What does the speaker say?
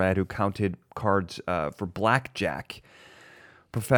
who counted cards uh, for blackjack professionally